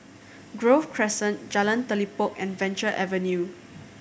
Grove Crescent Jalan Telipok and Venture Avenue